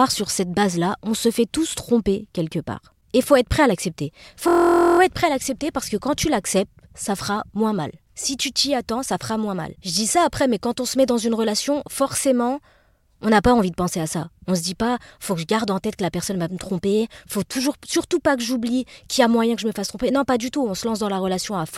sur cette base-là, on se fait tous tromper quelque part. Et faut être prêt à l'accepter. Faut être prêt à l'accepter parce que quand tu l'acceptes, ça fera moins mal. Si tu t'y attends, ça fera moins mal. Je dis ça après, mais quand on se met dans une relation, forcément, on n'a pas envie de penser à ça. On se dit pas, faut que je garde en tête que la personne va me tromper, faut toujours, surtout pas que j'oublie qu'il y a moyen que je me fasse tromper. Non, pas du tout, on se lance dans la relation à